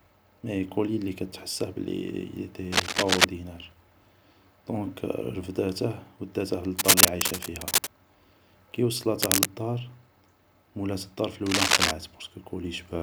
، مي كولي الي كانت تحسه بلي اليتي با اوردينار ، دونك رفداته و داته للدار اللي عايشة فيها ، كي وصلاته للدار ، مولاة الدار في اللولة نخلعة بارسكو كولي شباب